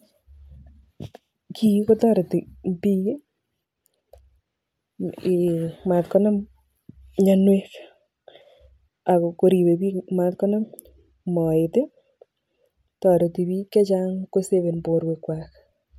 kii kotoreti biik matkonam mianwek akoribe biik matkonam moet toreti biik chechang kosaven borwekwak